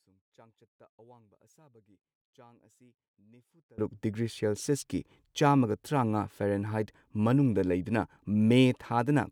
ꯆꯥꯡꯆꯠꯇ ꯑꯋꯥꯡꯕ ꯑꯁꯥꯕꯒꯤ ꯆꯥꯡ ꯑꯁꯤ ꯅꯤꯐꯨ ꯇꯔꯨꯛ ꯗꯤꯒ꯭ꯔꯤ ꯁꯦꯂꯁꯤꯌꯁꯀꯤ ꯆꯥꯝꯃꯒ ꯇ꯭ꯔꯥꯉꯥ ꯐꯦꯔꯦꯟꯍꯥꯏꯠ ꯃꯅꯨꯡꯗ ꯂꯩꯗꯨꯅ ꯃꯦ ꯊꯥꯗꯅ